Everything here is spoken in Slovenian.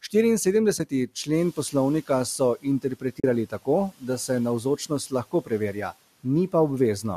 Štiriinsedemdeseti člen poslovnika so interpretirali tako, da se navzočnost lahko preverja, ni pa obvezno.